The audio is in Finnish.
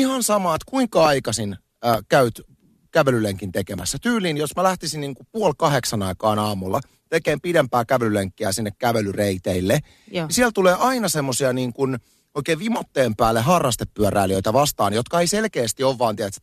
ihan sama, että kuinka aikaisin äh, käyt kävelylenkin tekemässä. Tyyliin, jos mä lähtisin niin kuin puoli kahdeksan aikaan aamulla tekemään pidempää kävelylenkkiä sinne kävelyreiteille, Joo. niin siellä tulee aina semmoisia niin kuin – oikein vimotteen päälle harrastepyöräilijöitä vastaan, jotka ei selkeästi ole vaan, tiedätkö,